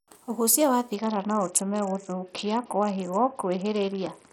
ũgucia wa thigara no ũtũme gũthũka kwa higo kwĩhĩrĩrie